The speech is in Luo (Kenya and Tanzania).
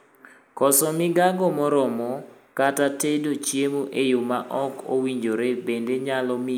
Koso migago moromo, kata tedo chiemo e yoo ma ok owinjore bende nyalo miyo